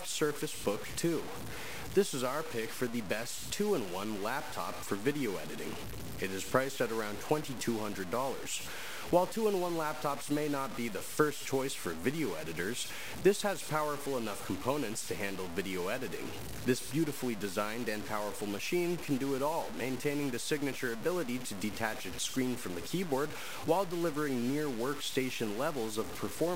Surface Book 2. This is our pick for the best 2-in-1 laptop for video editing. It is priced at around $2,200. While 2-in-1 laptops may not be the first choice for video editors, this has powerful enough components to handle video editing. This beautifully designed and powerful machine can do it all, maintaining the signature ability to detach its screen from the keyboard while delivering near workstation levels of performance